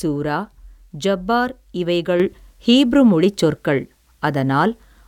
சூரா ஜப்பார் இவைகள் ஹீப்ரு மொழிச் சொற்கள் அதனால்